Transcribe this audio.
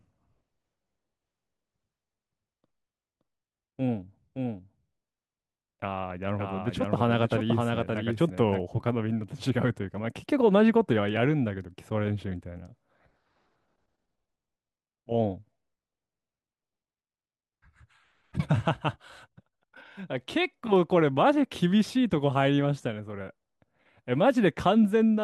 うん。ああ、なるほど。で、ちょっと花形でいいですね。なんかちょっと他のみんなと違うというか、まあ結局同じことはやるんだけど、基礎練習みたいな。うん。あ、結構これマジ厳しいとこ入りましたね、それ。え、マジで完全